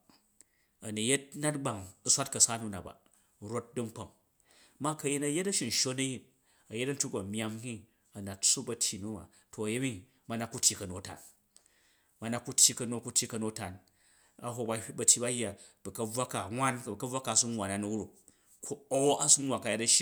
a nu yet, nat gbang u swatka̱sa nu na ba rot du̱nkpong, ma ku a̱yin a̱ yet a̱shunshon a̱yin a̱yet a̱ntyak u a̱ myaam ni a̱ na̱ tsuup ba̱tgyi nuba, to a̱yemi ba na ku̱ tyyi ka̱nu atan ku tyyi ka̱nu, a ku tyyi ka̱nu-a̱tan a hwok batyyi ba yya bu̱ ka̱bvwa ka wan bu kabvwa a bu nwa ni a̱ nu wuk au a su nwwa ka̱yat a̱sshim